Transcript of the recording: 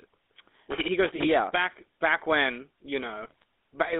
Well, he, he goes he yeah. goes back back when, you know, but if